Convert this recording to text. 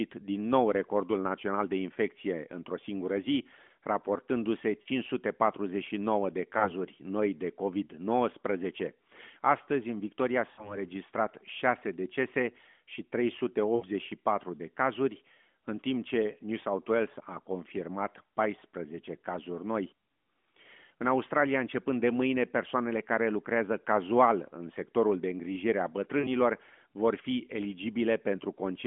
din nou recordul național de infecție într-o singură zi, raportându-se 549 de cazuri noi de COVID-19. Astăzi, în Victoria s-au înregistrat 6 decese și 384 de cazuri, în timp ce New South Wales a confirmat 14 cazuri noi. În Australia, începând de mâine, persoanele care lucrează cazual în sectorul de îngrijire a bătrânilor vor fi eligibile pentru concediu